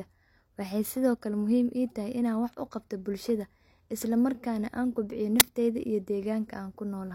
maxee sitho kalee muhiim itahay ina wax u qabto bulsha, islamakana an kobciyo nafteydaa iyo deganka an ku nolyahay,